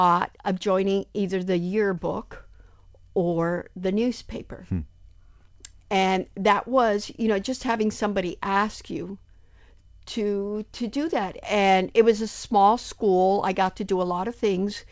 thought of joining either the yearbook or the newspaper? Hmm. And that was, you know, just having somebody ask you to to do that. And it was a small school. I got to do a lot of things.